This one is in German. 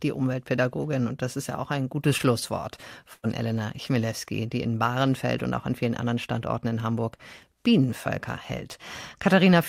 die Umweltpädagogin und das ist ja auch ein gutes Schlusswort von Elena Chmielewski, die in Bahrenfeld und auch an vielen anderen Standorten in Hamburg Bienenvölker hält. Katharina,